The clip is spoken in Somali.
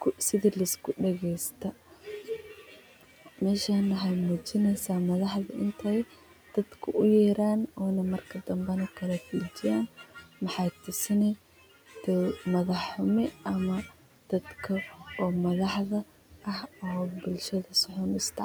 sida laisku dagesta meshan waxay mujinaysa madaxda intay dadka u yeeran o marki danba na kalfijiyan maxay tusini in ay madax xumi ama dadka o madaxda ah oo bulshada si xun uu